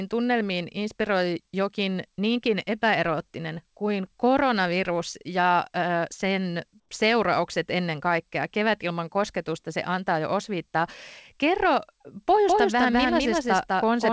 tunnelmiin inspiroi jokin niinkin epäerottinen kuin koronavirus ja sen seuraukset ennen kaikkea. Kevät ilman kosketusta se antaa jo osviittaa. Kerro, pohjusta vähän millaisesta konseptista